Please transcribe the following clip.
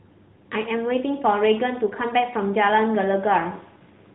I am waiting for Reagan to come back from Jalan Gelegar